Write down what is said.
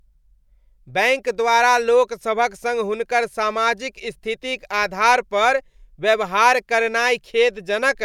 bank द्वारा लोकसभक सङ्ग हुनकर सामाजिक स्थितिक आधार पर व्यवहार करनाय खेदजनक